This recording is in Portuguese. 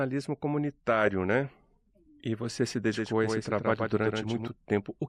jornalismo comunitário, né? E você se dedicou a esse trabalho durante muito tempo. O